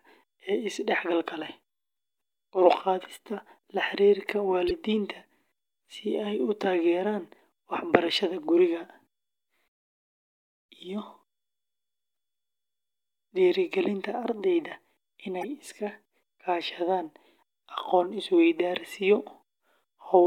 ee isdhexgalka leh, kor u qaadista la xiriirka waalidiinta si ay u taageeraan waxbarashada guriga, iyo dhiirrigelinta ardayda inay iska kaashadaan aqoon-is-weydaarsiyo, hawlo